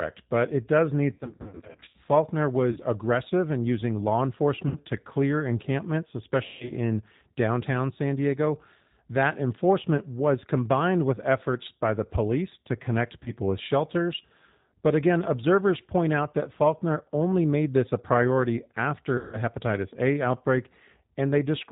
correct, but it does need some context. Faulconer was aggressive in using law enforcement to clear encampments, especially in downtown San Diego. That enforcement was combined with efforts by the police to connect people with shelters, but again, observers point out that Faulconer only made this a priority after hepatitis A outbreak, and they describe